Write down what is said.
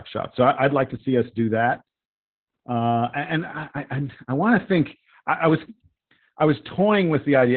shots. So I, would like to see us do that. Uh, and I, I, I want to think. I, I was, I was toying with the idea,